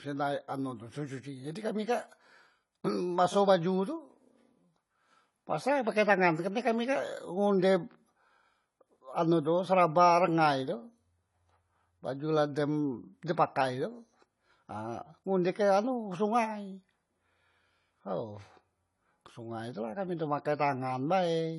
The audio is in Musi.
mesen anu tu mesen cuci, jadi kami kak baso baju tu pasa pake tangan karne kami kak ngunde be anu tu serabah rengai tu, baju la dem di pakai tu ha ngunde ke sungai ao, ke sungai tu la kami tu makai tangan bae,